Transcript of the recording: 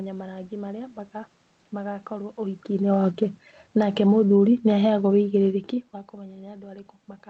marangi maria magakorwo ũhiki-inĩ wake. Nake mũthuri nĩ aheagwo wũigirĩrĩki wa kũmenya nĩ andũ arĩkũ